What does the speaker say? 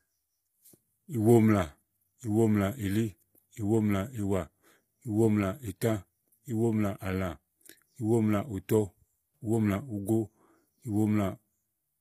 ìwomlà, ìwomlàìli, ìwomlàìwà, ìwomlàìtã, ìwomlààlã, ìwomlàùtɔ, ìwomlàugo, ìwomlàùzòòni,